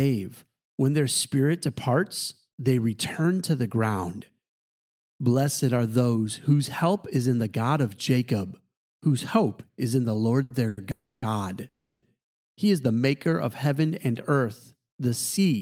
save. When their spirit departs, they return to the ground. Blessed are those whose help is in the God of Jacob, whose hope is in the Lord their God. He is the maker of heaven and earth, the sea,